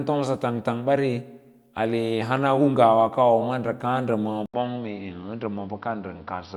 tomsa tang tang bara a he hana ci ngawa kawa na ndə kaã ndə ma ɓong ʌkem ə̀ə̀ ndə man ndə kaɗsən